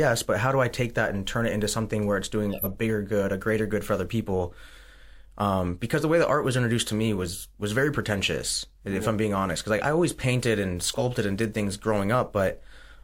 yes but how do I take that and turn it into something where it's doing a bigger good a greater good for other people um, because the way the art was introduced to me was was very pretentious, if I'm being honest. Because like I always painted and sculpted and did things growing up, but